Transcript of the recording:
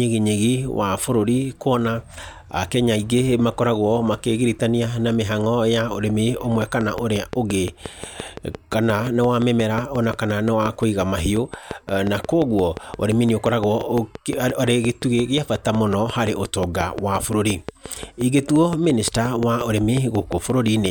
mũnyiginyigi wa bũrũri, kuona akenya aingĩ makoragwo makĩgiritania na mĩhango ya ũrĩmi ũmwe, kana ũrĩa ũngĩ. Kana nĩ wa mĩmera, ona kana nĩ wa kũiga mahiũ. Na koguo ũrĩmi nĩ ũkoragwo ũrĩ gĩtugĩ gĩa bata mũno harĩ ũtonga wa bũrũri. Ingĩtuo mĩnĩsta wa ũrĩmi gũkũ bũrũri-inĩ,